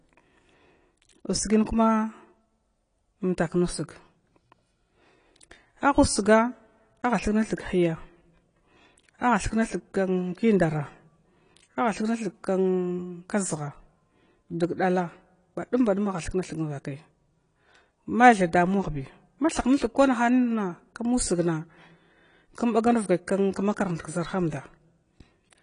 usgnikuma umtaknusga aha thukna, thug khiya aha thugna thug kindara aha thugna thug kʒʒuha dug dala badum aha thuk may tha damuwahbi, mathuknathug kwanahanina kum usgna kumbaga makarant kʒarhamda,